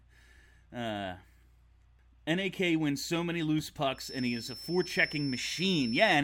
Uh, NAK wins so many loose pucks, and he is a forechecking machine. Yeah, and